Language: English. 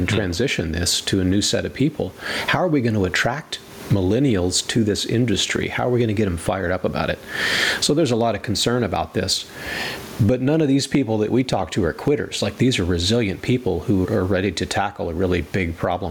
to hmm. transition this to a new set of people how are we going to attract millennials to this industry? How are we going to get them fired up about it? So there's a lot of concern about this. But none of these people that we talk to are quitters. Like these are resilient people who are ready to tackle a really big problem